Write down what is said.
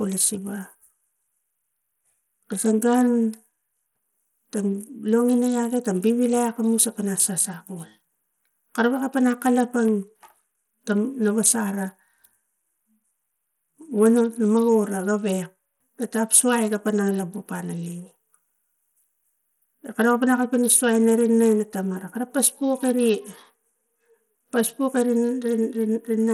ula siva kasang gun tang longina atak tang bivilai apus ina pana sas kari wakana ina kalapang tang langas ara nu a ga gavek ga tap suai ina ga pana lek ina buk ale leu a kara wakana ape ina irileu a tama kara paspuk i kari paspuk i neu